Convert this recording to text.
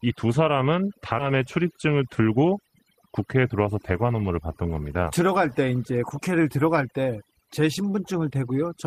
이 두 사람은 다른 사람의 출입증을 들고 국회에 들어와서 대관 업무를 봤던 겁니다. 들어갈 때 이제 국회를 들어갈 때 제 신분증을 대고요.